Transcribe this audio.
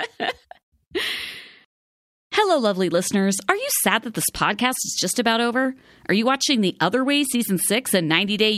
Hello, lovely listeners. Are you sad that this podcast is just about over? Are you watching The Other Way season six and 90 Day